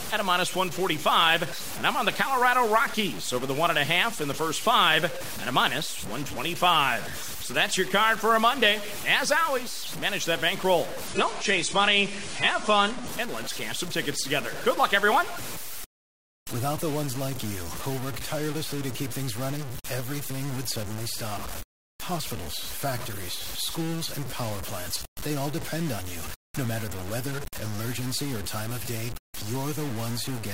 at a minus 145. And I'm on the Colorado Rockies over the one and a half in the first five at a minus 125. So that's your card for a Monday. As always, manage that bankroll. Don't chase money. Have fun, and let's cash some tickets together. Good luck, everyone. Without the ones like you, who work tirelessly to keep things running, everything would suddenly stop. Hospitals, factories, schools, and power plants, they all depend on you. No matter the weather, emergency, or time of day, you're the ones who get